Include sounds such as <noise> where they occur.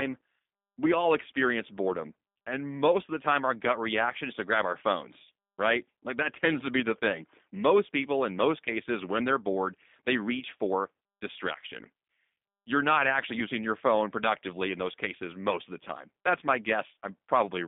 We all experience boredom. And most of the time, our gut reaction is to grab our phones, right? Like that <laughs> tends to be the thing. Most people, in most cases, when they're bored, they reach for distraction. You're not actually using your phone productively in those cases most of the time. That's my guess. I'm probably